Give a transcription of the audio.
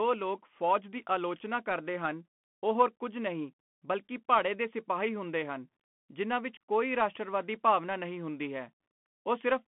ਲੋਕ ਫੌਜ ਦੀ ਆਲੋਚਨਾ ਕਰਦੇ ਹਨ, ਉਹ ਹੋਰ ਕੁਝ ਨਹੀਂ ਬਲਕਿ ਭਾੜੇ ਦੇ ਸਿਪਾਹੀ ਹੁੰਦੇ ਹਨ ਜਿਨ੍ਹਾਂ ਵਿੱਚ ਕੋਈ ਰਾਸ਼ਟਰਵਾਦੀ ਭਾਵਨਾ ਨਹੀਂ ਹੁੰਦੀ ਹੈ। ਉਹ ਸਿਰਫ਼